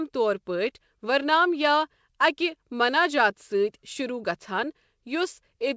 طور پٲٹھۍ ورنام یا اَکہِ ماناجات سۭتۍ شروع گژھان یُس